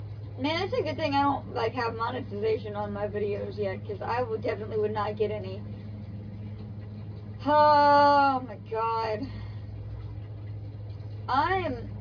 man, it's a good thing I don't like have monetization on my videos yet, because I would definitely would not get any. Oh my god. I'm